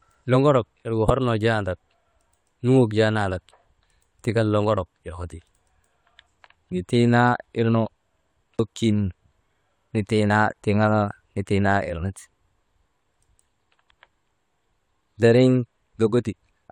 loŋorok irgu hor nojaandak nuŋok jaa nandak tik an loŋorok irgu ti, nitiinaa irnu lutoo kin nitiinaa tiŋ an nitinaa irnu ti, dariŋ dogodik